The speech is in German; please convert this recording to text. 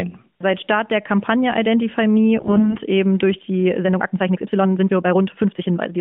ein. Seit Start der Kampagne Identify Me und eben durch die Sendung Aktenzeichen XY sind wir bei rund 50 Hinweise, die